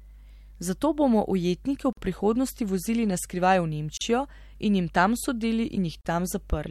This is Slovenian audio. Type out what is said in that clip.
Zato bomo ujetnike v prihodnosti vozili na skrivaj v Nemčijo in jim tam sodili in jih tam zaprli.